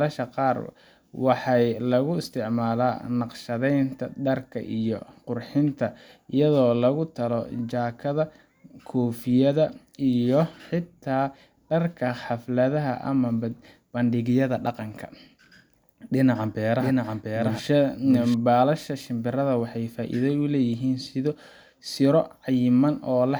qar waxa laguisticmala naqshadeynta darka iyo qurxinta iyadho lagutalo jakedhaha, kofiyaha iyo hita darka xafladhah amah bandigyadha daqanka, dinaca beraha balasha shinbiraha waxey faidho uleyihin sidha siro cayiman oo